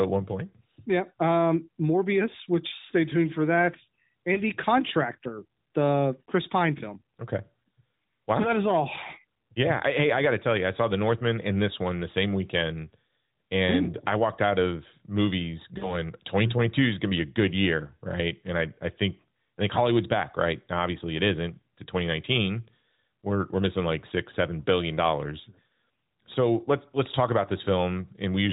at one point. Yeah. Um, Morbius, which stay tuned for that, and the Contractor, the Chris Pine film. Okay. Wow. So that is all. Yeah. I, hey, I got to tell you, I saw The Northman and this one the same weekend. And Ooh. I walked out of movies going 2022 is going to be a good year, right? And I, I think I think Hollywood's back, right? Now, obviously, it isn't to 2019. We're we're missing like six, seven billion dollars. So let's let's talk about this film, and we